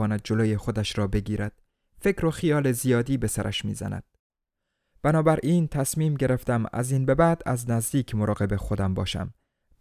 تواند جلوی خودش را بگیرد فکر و خیال زیادی به سرش می زند. بنابراین تصمیم گرفتم از این به بعد از نزدیک مراقب خودم باشم.